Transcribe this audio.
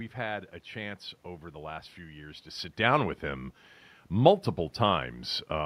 we've had a chance over the last few years to sit down with him multiple times